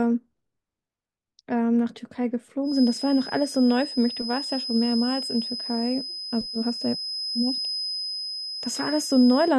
ähm, nach Türkei geflogen sind. Das war ja noch alles so neu für mich. Du warst ja schon mehrmals in Türkei. Also du hast ja gemacht. Das war alles so Neuland